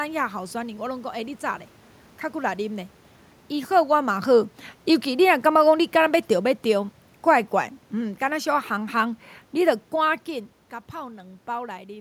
咱遐候酸人，我拢讲哎，你榨咧较久来啉咧？伊好我嘛好，尤其你若感觉讲你若要丢要丢。怪怪，嗯，敢若小行行，你着赶紧甲泡两包来啉。